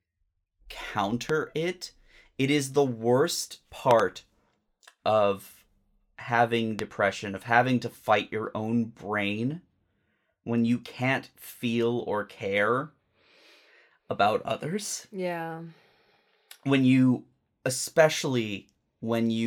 counter it. It is the worst part of having depression, of having to fight your own brain when you can't feel or care about others. Yeah. When you, especially when you